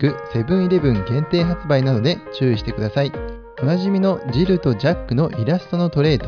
くセブンイレブン限定発売なので注意してくださいおなじみのジルとジャックのイラストのトレイ